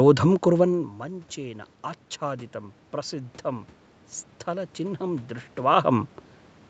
अवरोधं कुर्वन् मञ्चेन आच्छादितं प्रसिद्धं स्थलचिह्नं दृष्ट्वाहं